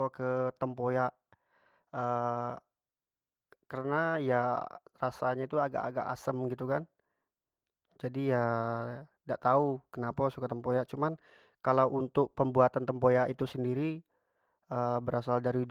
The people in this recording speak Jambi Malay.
ke tempoyak karena ya rasa nya tu agak- agak asem gitu kan jadi ya dak tau kenapo suko tempoyak cuman kalua untuk pembuatan tempoyakiu sendiri berasal dari